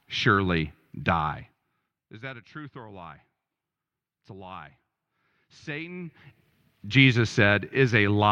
surely die. Is that a truth or a lie? It's a lie. Satan, Jesus said, is a